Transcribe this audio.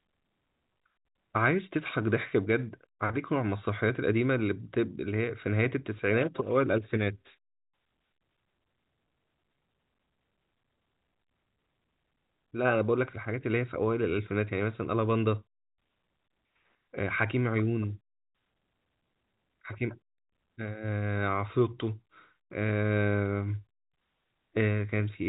عايز تضحك ضحك بجد عليك نوع من المسرحيات القديمة اللي بتب... اللي هي في نهاية التسعينات وأوائل الألفينات لا أنا بقول لك الحاجات اللي هي في أوائل الألفينات يعني مثلا ألا باندا آه، حكيم عيون حكيم آه عفروتو آه آه كان في